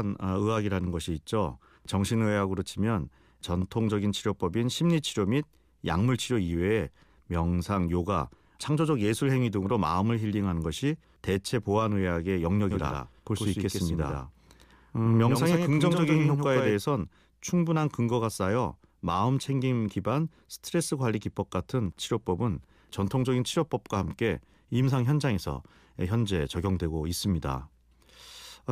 아, 의학이라는 것이 있죠. 정신의학으로 치면 전통적인 치료법인 심리치료 및 약물치료 이외에 명상, 요가, 창조적 예술 행위 등으로 마음을 힐링하는 것이 대체 보완 의학의 영역이라 볼 수 있겠습니다. 음, 명상의 긍정적인 효과에 대해선 충분한 근거가 쌓여 마음 챙김 기반 스트레스 관리 기법 같은 치료법은 전통적인 치료법과 함께 임상 현장에서 현재 적용되고 있습니다. 아,